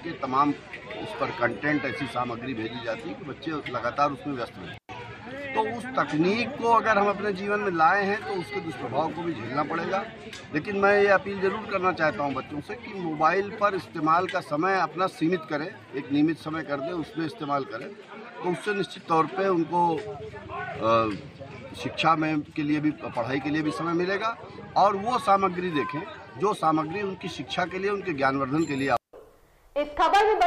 के तमाम उस पर कंटेंट ऐसी सामग्री भेजी जाती है कि बच्चे लगातार उसमें व्यस्त रहते हैं तो उस तकनीक को अगर हम अपने जीवन में लाए हैं तो उसके दुष्प्रभाव को भी झेलना पड़ेगा लेकिन मैं ये अपील ज़रूर करना चाहता हूँ बच्चों से कि मोबाइल पर इस्तेमाल का समय अपना सीमित करें एक नियमित समय कर दें उसमें इस्तेमाल करें तो उससे निश्चित तौर पे उनको आ, शिक्षा में के लिए भी पढ़ाई के लिए भी समय मिलेगा और वो सामग्री देखें जो सामग्री उनकी शिक्षा के लिए उनके ज्ञानवर्धन के लिए इस खबर में